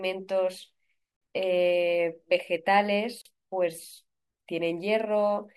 alimentos eh, vegetales pues tienen hierro,